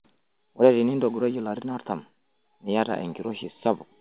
Ore tenintogiroyie larin artam niyata enkiroshi sapuk,